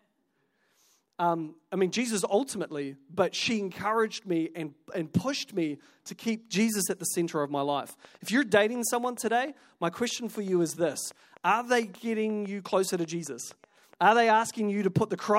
Um, I mean, Jesus ultimately, but she encouraged me and, and pushed me to keep Jesus at the center of my life. If you're dating someone today, my question for you is this Are they getting you closer to Jesus? Are they asking you to put the cross